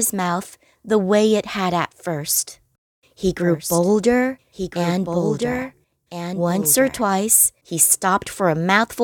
his mouth the way it had at first. He grew bolder and bolder. Once or twice he stopped for a mouthful